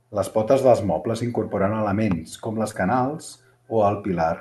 Les potes dels mobles incorporen elements com les canals o el pilar